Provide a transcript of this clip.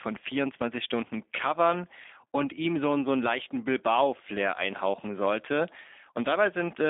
von 24 Stunden covern und ihm so, einen, so einen leichten Bilbao-Flair einhauchen sollte. Und dabei sind